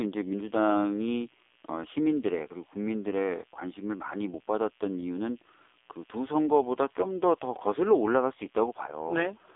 이제 민주당이 어, 시민들의 그리고 국민들의 관심을 많이 못 받았던 이유는 그 두 선거보다 좀 더더 더 거슬러 올라갈 수 있다고 봐요. 네.